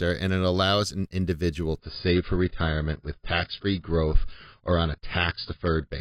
and it allows an individual to save for retirement with tax-free growth or on a tax deferred